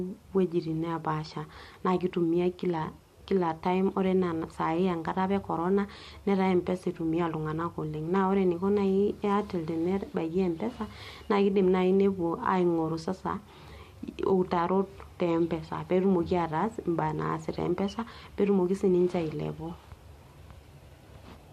wuejitin neepaasha, naa kitumiae kila time ore anaa enkata apa e corona netaa mpesa apa itumia iltunganak oleng, naa ore eniko naaji airtel, tenebaiki mpesa naa kidim naaji nepuo aing'oru sasa iutarot te mpesa, pee etumoki atasa imbaa naasi te mpesa pee etumoki sii ninche eilepu.